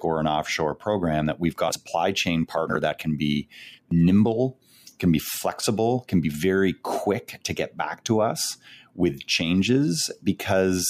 or an offshore program that we've got a supply chain partner that can be nimble, can be flexible, can be very quick to get back to us with changes because